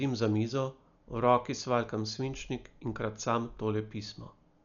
za mizo, v roki svaljkam svinčnik in kracam tole pismo.